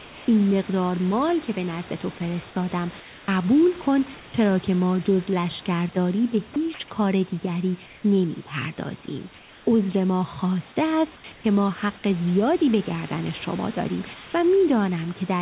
این مقدار مال که به نزد تو فرستادم قبول کن چرا که ما جز لشکرداری به هیچ کار دیگری نمیپردازیم عذر ما خواسته است که ما حق زیادی به گردن شما داریم و میدانم که در